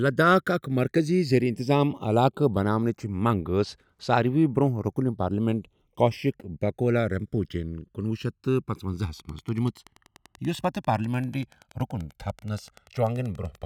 لداخ اكھ مركزی زیر انتظام علاقہٕ بناونٕچہِ منگ ٲس سارِوٕیہ برونٛہہ رُكُنہِ پارلیمینٹ كوشك بقولہٕ رِن٘پوچین کنوُہ شیتھ تہٕ پنژۄنزاہس منز تُجِمٕژ , یوس پَتہٕ پارلِیمینٹی رُكُن تھُپ سن چوانگن برونٛہہ